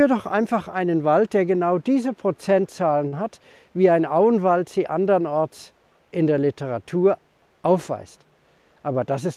wir doch einfach einen Wald, der genau diese Prozentzahlen hat, wie ein Auenwald sie andernorts in der Literatur aufweist. Aber das ist